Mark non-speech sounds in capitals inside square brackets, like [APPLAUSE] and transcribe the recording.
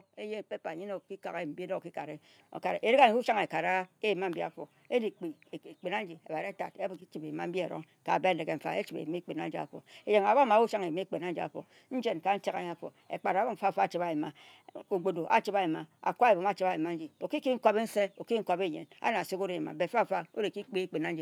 en-eyim mbi, enyim bi na oki kare. Arik anji, wut chang e-kara paper [UNINTELLIGIBLE] erik an-ji wut chang eka ra eyim-ambi afo ano. Fam-fa, wut eji kpi eyim ambi, ndangha mba, wut chang ekara eyim-ambi ka Bindeghe-mfa. Ndangha mba wut chang eyima eyim a-mbi. Ka eji kpi-mbi ehbat etat, echibe ayim-mbi ka Bendeghe. fam-fa, echibe eyim-embi, Akparabong achibe ayima e mbi fan-erong. Ogbodo, achibe ayima, Akwa Ibom, achibe ayim fan-erong oki-ki nkob nse oki-nkob nyen. Ka-mfam fa wut ekpi ekpin-anji,